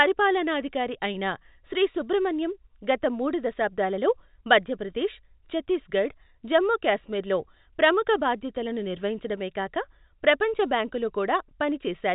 పరిపాలనాధికారి అయిన శ్రీ సుబ్రహ్మణ్యం గత మూడు దశాబ్దాలలో మధ్యప్రదేశ్, ఛత్తీస్గఢ్, జమ్ము కాశ్మీర్లో ప్రముఖ బాధ్యతలను నిర్వహించడమే కాక ప్రపంచ బ్యాంకులో కూడా పని చేశారు.